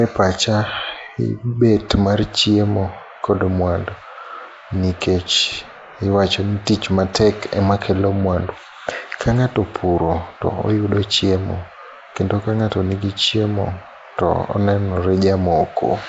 e pacha en bet mar chiemo kod mwandu nikech iwacho ni tich matek ema kelo mwandu. Ka ng'ato opuro to oyudo chiemo. Kendo ka ng'ato nigi chiemo to onenore jamoko.